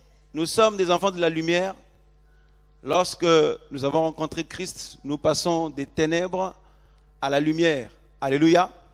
nous sommes des enfants de la lumière. Lorsque nous avons rencontré Christ, nous passons des ténèbres à la lumière. Alléluia.